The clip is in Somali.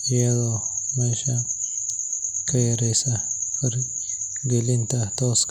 iyadoo meesha ka saaraysa faragelinta tooska